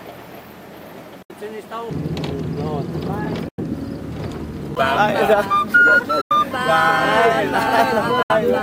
Para